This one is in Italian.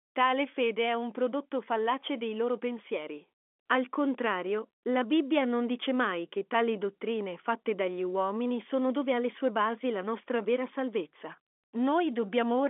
Tale fede è un prodotto fallace dei loro pensieri. Al contrario, la Bibbia non dice mai che tali dottrine fatte dagli uomini sono dove alle sue basi la nostra vera salvezza. Noi dobbiamo ora